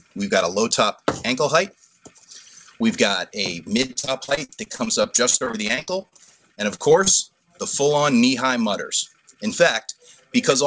We've got a low top ankle height, we've got a mid top height that comes up just over the ankle, and of course, the full on knee high mudders. In fact, because